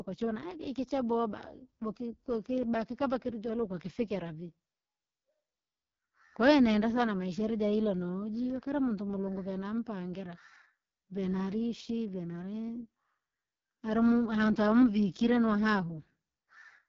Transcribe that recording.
ukachona iki chabowa ba- buki koki bakikava kilijolikwa kifikiravi. kwahiyo nenda sana maisha yarijaila noojio kira muntu mulingu vyene nampangira, venarishi vyenare, arimu hanta umuvikira nohaho,